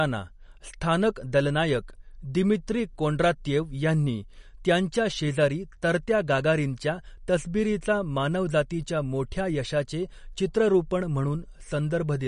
स्थानक दलनायक Dmitry Kondratyev ह्यांनी, त्यांच्या शेजारी तरत्या गागारिनच्या तसबिरीचा 'मानवजातीच्या मोठ्या' यशाचे चित्ररुपण म्हणून संदर्भ